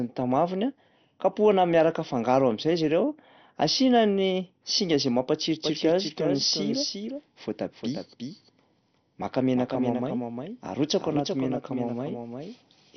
ny tamavony a, kapohana miaraka afangaro am'zay izy ireo, asiana ny singa zay mampatsirotsiroka anazy izy toy ny sira, voatabia. Maka menaka mamay, arotsaka ao anaty menaka mamay,